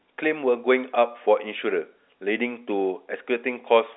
claim were going up for insurer leading to escalating costs